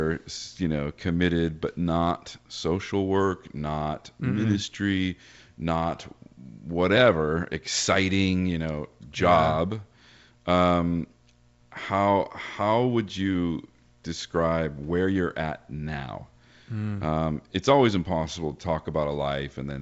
you know, committed but not social work, not mm-hmm. ministry, not whatever exciting, you know, job. Yeah. Um, how how would you describe where you're at now? Mm. Um, it's always impossible to talk about a life and then